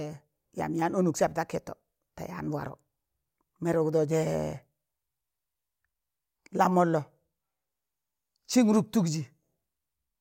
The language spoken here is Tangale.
yamb yan ọnụk sab da kẹtọ ta yaam warọ mẹrụk do jẹẹ la mọllọ, sịn rụktụkzị,